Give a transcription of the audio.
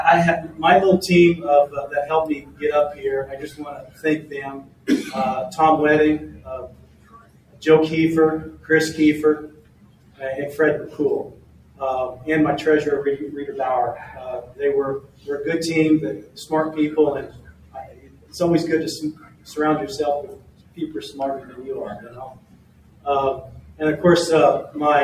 I, my little team of, uh, that helped me get up here. I just want to thank them: uh, Tom Wedding, uh, Joe Kiefer, Chris Kiefer, uh, and Fred McCool, uh, and my treasurer Reader Bauer. they were they're a good team, the smart people, and I, it's always good to surround yourself with people smarter than you are. You know, and of course my